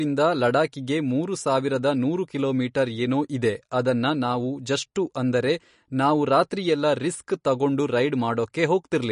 ಲಡಾಕಿಗೆ ಮೂರು ಸಾವಿರದ ನೂರು ಕಿಲೋಮೀಟರ್ ಏನೋ ಇದೆ ಅದನ್ನ ನಾವೂ ಜಷ್ಟು ಅಂದರೆ ನಾವು ರಾತ್ರಿಯೆಲ್ಲ ರಿಸ್ಕ್ ತಗೊಂಡು ರೈಡ್ ಮಾಡೋಕ್ಕೆ ಹೋಗ್ತಿರ್ಲಿಲ್ಲ